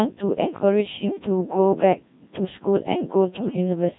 to encourage him to go back to school and go to university